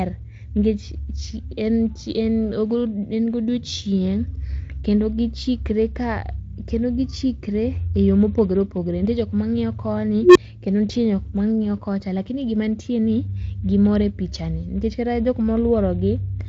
nikech en, en godiechieng' kendo gichikre kaa kendo gichikre eyoo mopogore opogore nitie jok mang'iyo koni kendo nitie jok mang'iyo kocha. Lakini gima nitie ni gimor e pichani nikech kata jok moluorogi